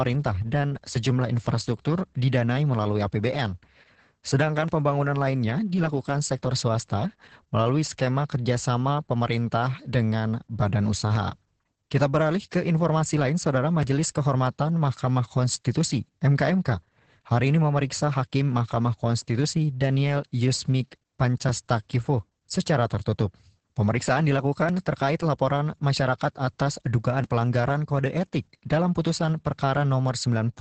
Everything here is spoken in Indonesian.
pemerintah dan sejumlah infrastruktur didanai melalui APBN. Sedangkan pembangunan lainnya dilakukan sektor swasta melalui skema kerjasama pemerintah dengan badan usaha. Kita beralih ke informasi lain, Saudara Majelis Kehormatan Mahkamah Konstitusi, MKMK, hari ini memeriksa Hakim Mahkamah Konstitusi Daniel Yusmik Pancastakivo secara tertutup. Pemeriksaan dilakukan terkait laporan masyarakat atas dugaan pelanggaran kode etik dalam putusan perkara nomor 90